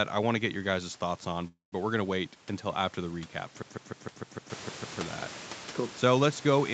I want to get your guys' thoughts on, but we're going to wait until after the recap for that. Cool. So let's go